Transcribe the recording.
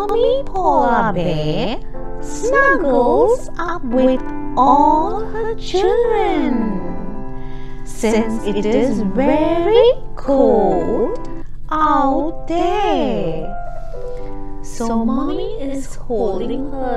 polar bear snuggles up with all her children. Since it is very cold out there. So, mommy is holding her